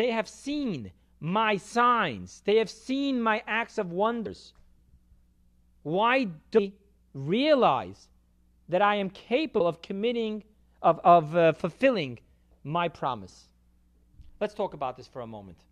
they have seen my signs, they have seen my acts of wonders. Why they realize that I am capable of committing, of, of uh, fulfilling my promise? Let's talk about this for a moment.